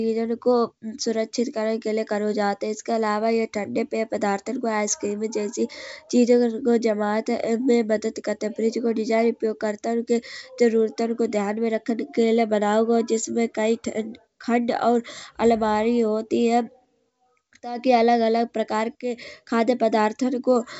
को सुरक्षित करन के लाए करो जात है। इसके अलावा यह ठंडे पय पदार्थन को आईस क्रीमन जैसी चिजान का जमात में मदद करत है। फ्रिज को डिज़ाइन उपयोग करतन के जरूरतन को ध्यान में राखन के लाए बनाओ गाओ। जिसमें कई खंड और अलमारी होती है। ताकि अलग अलग प्रकार के खाद्य पदार्थन को